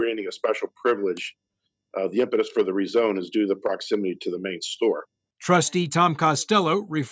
granting a special privilege. Uh, the impetus for the rezone is due to the proximity to the main store. Trustee Tom Costello referred